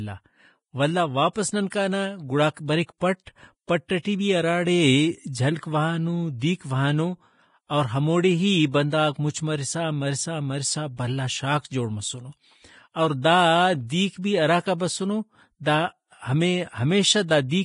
ملا ولدا واپس نن کانہ گڑا بریک پٹ پٹ ٹی بھی اراڑے جھلک وہانو دیرک وہانو اور ہموڑے ہی بندغاک مُچ مرسا مرسا مرسا بھلا شارک جوڑ مسنو اور دا دیرک بھی ہراکا بسُنو دا ہمے ہمیشہ دا دیرک